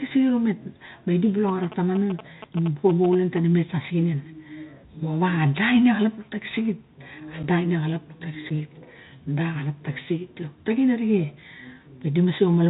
tanimet tasixinen moxowa ine a da axap taxisixit lok taxin arice idi se xamalabuo